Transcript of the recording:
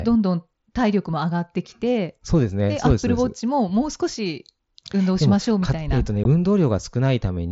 い、どんどん体力も上がってきて、そうですね。で、アップルウォッチももう少し運動しましょうみたいな。えっとね、運動量が少ないため